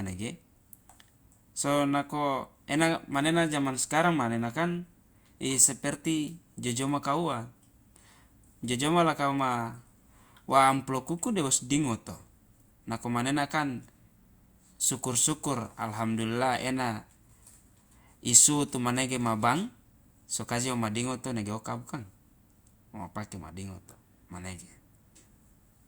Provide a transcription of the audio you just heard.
manege so nako ena manena zaman sekarang manena kan iseperti jojoma kauwa jojoma la kawoma wa amplop uku de wosdingoto nako manena kan sukur sukur alhamdulillah ena isuwutu manege ma bank so kaje woma dingoto nege oka bukang woma pake woma dingoto manege.